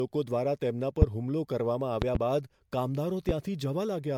લોકો દ્વારા તેમના પર હુમલો કરવામાં આવ્યા બાદ કામદારો ત્યાંથી જવા લાગ્યા